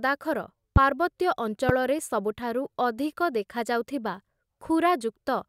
ଲଦାଖର ପାର୍ବତ୍ୟ ଅଞ୍ଚଳରେ ସବୁଠାରୁ ଅଧିକ ଦେଖାଯାଉଥିବା ଖୁରାଯୁକ୍ତ